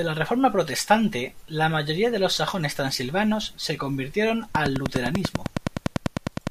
la Reforma Protestante, la mayoría de los sajones transilvanos se convirtieron al luteranismo.